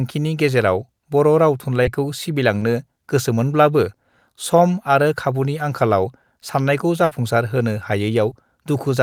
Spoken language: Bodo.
थांखिनि गेजेराव बर राव थुनलाइखौ सिबिलांनो गोसोमोनब्लाबो सं आरो खाबुनि आंखालाव सान्नायखौ जाफुंसार होनो हायैआव दुखु